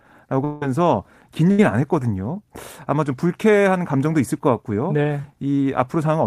라고 하면서 긴 얘기는 안 했거든요. 아마 좀 불쾌한 감정도 있을 것 같고요. 네. 이 앞으로 상황을